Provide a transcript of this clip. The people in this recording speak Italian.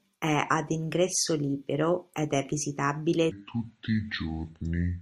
è ad ingresso libero ed è visitabile tutti i giorni.